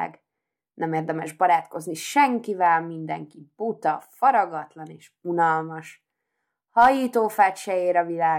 Nem érdemes barátkozni senkivel, mindenki buta, faragatlan és unalmas. Hajítófát se ér a világ,